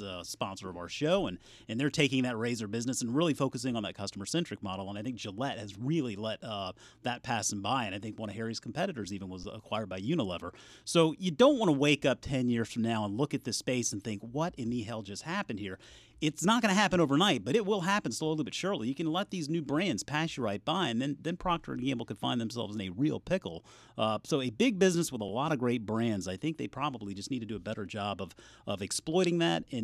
a sponsor of our show, and and they're taking that razor business and really focusing on that customer centric model. And I think Gillette has really let uh, that pass them by. And I think one of Harry's competitors even was acquired by Unilever. So you don't want to wake up ten years from now and look at this space and think, what in the hell just happened here? it's not going to happen overnight, but it will happen slowly but surely. You can let these new brands pass you right by, and then then Procter and Gamble could find themselves in a real pickle. Uh, so a big business with a lot of great brands. I think they probably just need to do a better job of of exploiting that and